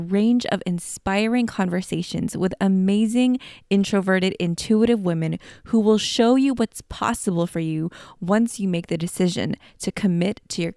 range of inspiring conversations with amazing, introverted, intuitive women who will show you what's possible for you once you make the decision to commit to your